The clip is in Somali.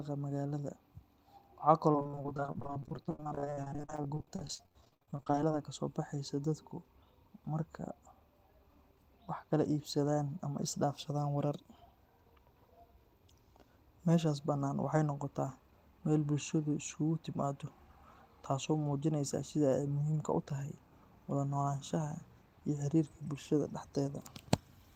magaalada. Waxa kale oo muuqda baabuurta maraya hareeraha goobtaas iyo qaylada ka soo baxaysa dadku markay wax kala iibsadaan ama isdhaafsadaan warar. Meeshaas bannaan waxay noqotaa meel bulshadu iskugu timaaddo, taasoo muujinaysa sida ay muhiimka u tahay wada noolaanshaha iyo xiriirka bulshada dhexdeeda.